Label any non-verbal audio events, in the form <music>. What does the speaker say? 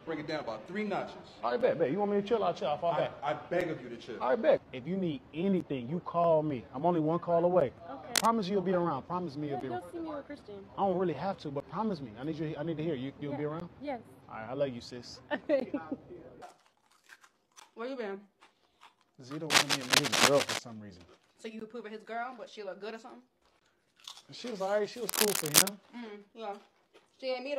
Bring it down about three notches. All right, bet, bet. You want me to chill? I'll chill. I'll fall I, back. I beg of you to chill. All right, bet. If you need anything, you call me. I'm only one call away promise you you'll be around. Promise me you'll be around. You'll see me with Christian. I don't really have to, but promise me. I need you. I need to hear you. You'll yeah. be around. Yes. All right. I love you, sis. <laughs> Where you been? Zito wanted me to meet his girl for some reason. So you approve of his girl, but she look good or something? She was alright. She was cool for him. Mm, yeah. She ain't me